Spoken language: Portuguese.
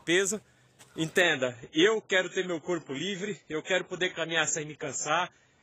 peso. Entenda, eu quero ter meu corpo livre, eu quero poder caminhar sem me cansar,